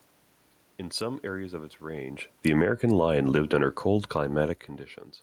In some areas of its range, the American lion lived under cold climatic conditions.